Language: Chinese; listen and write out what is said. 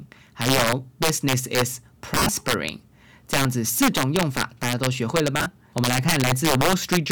还有 business is prospering，这样子四种用法大家都学会了吗？我们来看来自《Wall Street